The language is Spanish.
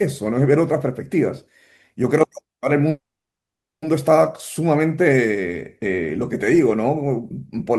eso, ¿no? Es ver otras perspectivas. Yo creo que ahora el mundo está sumamente, eh, lo que te digo, ¿no?